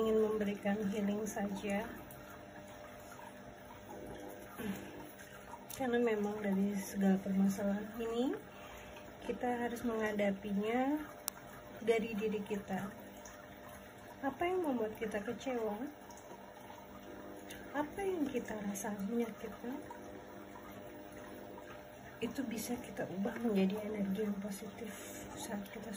ingin memberikan healing saja karena memang dari segala permasalahan ini kita harus menghadapinya dari diri kita apa yang membuat kita kecewa apa yang kita rasa menyakitkan itu bisa kita ubah menjadi energi yang positif saat kita